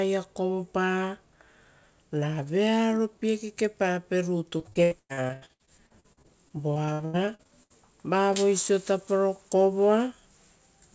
kovopa ra vearopie kekepape rutu kepa. Voava vavoisio taporo kovoa.